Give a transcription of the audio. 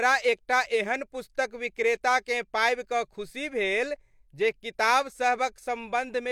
एकटा एहन पुस्तक विक्रेताकेँ पाबि कऽ खुशी भेल जे किताबसभक सम्बन्धमे